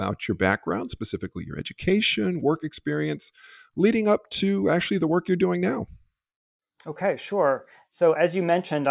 about your background, specifically your education, work experience, leading up to actually the work you're doing now. Okay, sure. So, as you mentioned,